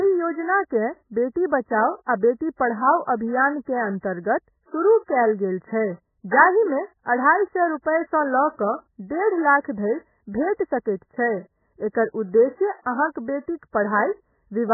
एहि योजनाकेँ बेटी बचाओ आ बेटी पढ़ाओ अभियानकेँ अन्तर्गत शुरू कयल गेल छै जाहिमे अढ़ाइ सए रुपआसँ लऽ कऽ डेढ़ लाख धरि भेटि सकैत छै, एकर उद्देश्य अहाँक बेटीक पढ़ाइ, विवाह